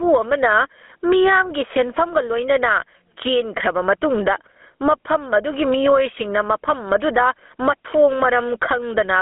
ꯑꯃꯅ ꯃꯤꯌꯥꯝꯒꯤ ꯁꯦꯟꯐꯝꯒ ꯂꯣꯏꯅꯅ ꯆꯦꯟꯈ꯭ꯔꯕ ꯃꯇꯨꯡꯗ ꯃꯐꯝ ꯑꯗꯨꯒꯤ ꯃꯤꯑꯣꯏꯁꯤꯡꯅ ꯃꯐꯝ ꯑꯗꯨꯗ ꯃꯊꯣꯡ ꯃꯔꯝ ꯈꯪꯗꯅ